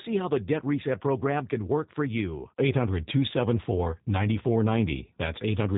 see how the Debt Reset Program can work for you. 800 274 9490. That's 800